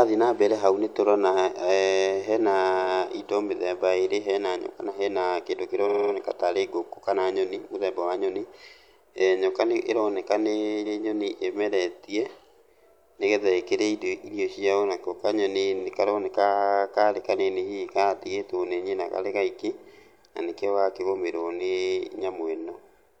ũrathiĩ na mbere hau nĩtũrona hena indo mĩthemba ĩrĩ, hena nyoka na hena kĩndũ kĩroneka tarĩ ngũkũ kana nyoni mũthemba wa nyoni. Nyoka nĩ ĩroneka nĩ nyoni ĩmeretie nĩgetha ĩkĩrĩe indo irio ciayo. Nako kanyoni nĩkaroneka karĩ kanini hihi karatigĩtwo nĩ nyina hihi karĩ gaiki, na nĩkĩo gakĩgũmĩrwo nĩ nyamũ ĩno.